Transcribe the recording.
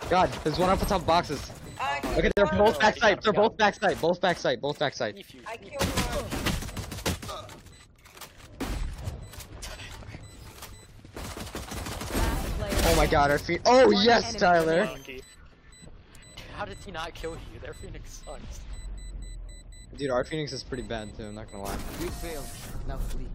God, there's one up the top of boxes. Uh, okay, they're both back side. They're both back side. Both back side. Both back side. I killed one. Oh my god, our feet. Oh yes, Tyler. How did he not kill you? Their Phoenix sucks. Dude, our Phoenix is pretty bad too, I'm not gonna lie. You failed. Now flee.